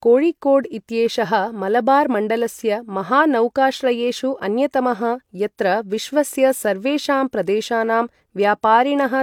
कोय़िकोड् इत्येषः मलबार् मण्डलस्य महा नौकाश्रयेषु अन्यतमः यत्र विश्वस्य सर्वेषां प्रदेशानां व्यापारिणः